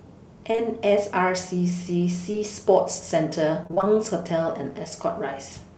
N S R C C Sea Sports Centre Wangz Hotel and Ascot Rise